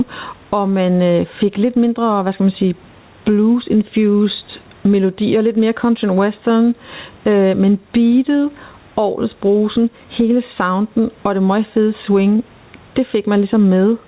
og man øh, fik lidt mindre, hvad skal man sige, blues-infused melodier, lidt mere country and western, øh, men beatet, årets brusen, hele sounden og det meget fede swing det fik mig ligesom med.